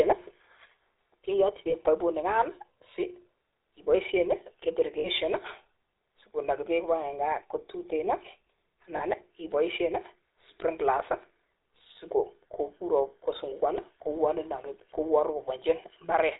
sowet kouyon roponchin imbaret